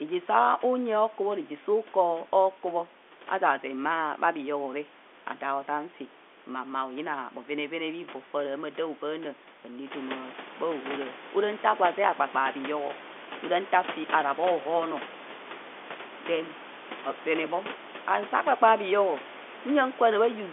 reje saa unyeng akubho. reye sas ukor akubhu axaazeng bha vbhiyo re adaa a o taan fi ma dao yrna abhevenevene bhiboo faa daa humo awaana anu etoma bha ahora ara nta gwo zaa akpakpaa bhihoho ora ta fi ra bhohono then otene bho and so kpakpaa bhihoho huyeng kwa ra yuu